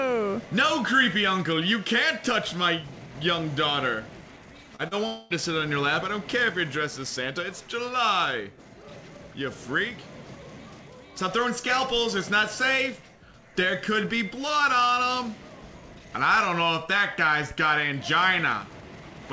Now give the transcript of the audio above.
No, creepy uncle, you can't touch my young daughter. I don't to sit on your lap. I don't care if you're dressed as Santa. It's July. You freak. Stop throwing scalpels. It's not safe. There could be blood on him. And I don't know if that guy's got angina,